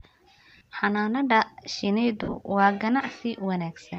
Xannaanada shinnidu waa ganacsi wanaagsan.